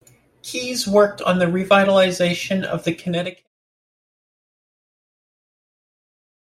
Keyes worked on the revitalization of the Connecticut and Passumpsic Rivers Railroad.